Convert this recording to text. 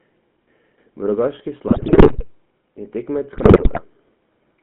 V Rogaški Slatini je tekmec Kanada.